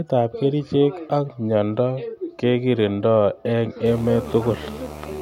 ab kerichek ab mnyendo kekirinda eng emet tugul.